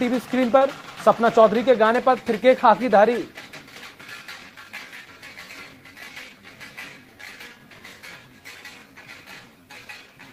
TV screen पर सपना चौधरी के गाने पर फिरके खाकीधारी